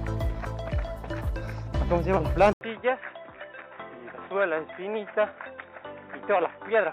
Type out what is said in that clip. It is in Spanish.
como se llaman las plantillas y la suela es finita y todas las piedras